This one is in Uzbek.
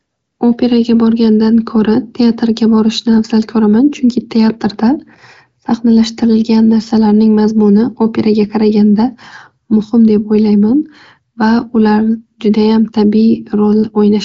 Operaga borgandan ko'ra teatrga borishni avzal ko'raman. Chunki teatrda sahnalashtirilgan narsalarning mazmuni muhim deb o'ylayman. Va ular judayam tabiiy ro'l o'ynashadi.